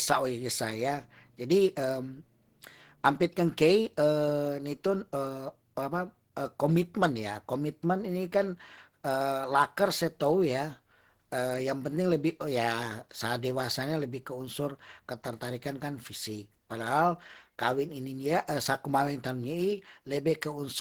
sa' o iye saya, jadi ampit kengkei nitun apa, komitmen ya, komiteman ini kan laker se tou ya yang penting lebih ya dewasa, dewasanya lebih ke unsur ketertarikan kan fisik, padahal kaweng ini nia sakumaweng tenghi lebe ke unsur